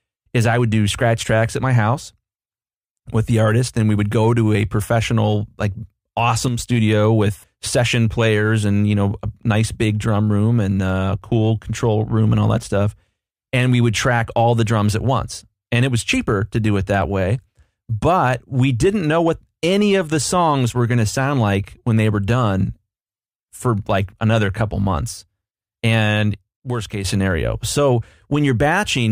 is I would do scratch tracks at my house with the artist, and we would go to a professional, like, awesome studio with session players and you know a nice big drum room and a uh, cool control room and all that stuff and we would track all the drums at once. And it was cheaper to do it that way, but we didn't know what any of the songs were going to sound like when they were done for like another couple months. And worst case scenario. So when you're batching,